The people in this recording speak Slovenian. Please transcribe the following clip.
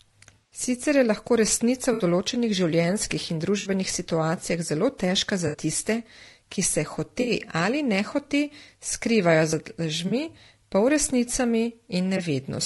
Sicer je lahko resnica določenih življenjskih in družbenih situacijah zelo težka tiste, ki se hote ali nehote skrivajo za lažmi, polresnicami in nevednostjo.